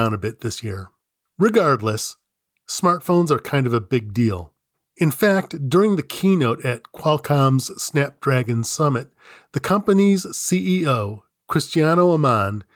a bit this year. Regardless, smartphones are kind of a big deal. In fact, during the keynote at Qualcomm's Snapdragon Summit, the company's CEO, Cristiano Amon,